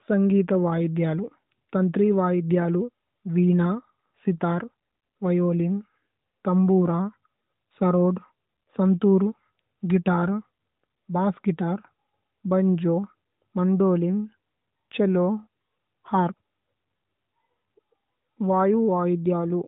സന്ഗിത വൈദ്യലു, തന്ത്രി വൈദ്യലു, veena, sitar, violin, tambura, sarod, santoor, guitar, bass guitar, banjo, mandolin. Cello, harp. വായു വൈദ്യലു,